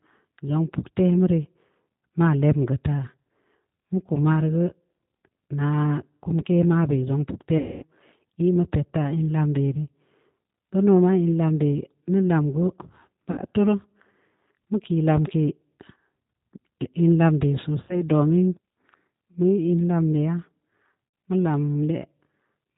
zong puktemu rii, maa lebm geu taa, mu kummaa rii geu, naah kumke maa beh zong puktemu, ii mu ped taa in lamn beh rii, beno maa in lamn beh, nneu lam gu, baah tuuruu, mu kii lamke, in lamnbeh sosai, domin, mu yii in lamn beya, mu lam leh,